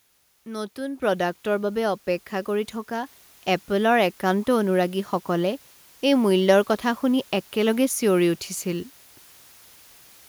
নতুন প্ৰডাক্টৰ বাবে অপেক্ষা কৰি থকা এপলৰ একান্ত অনুৰাগীসকলে এই মূল্যৰ কথা শুনি একেলগে চিঞৰি উঠিছিল।